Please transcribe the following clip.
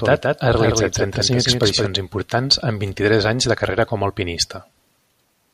l'actualitat, ha realitzat trenta-cinc expedicions importants en vint-i-tres anys de carrera com alpinista.